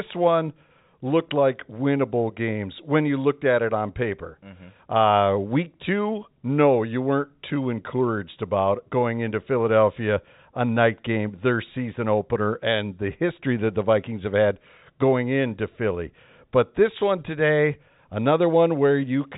this one looked like winnable games when you looked at it on paper. Mm-hmm. Uh, week two, no, you weren't too encouraged about going into Philadelphia, a night game, their season opener, and the history that the Vikings have had going into Philly. But this one today, another one where you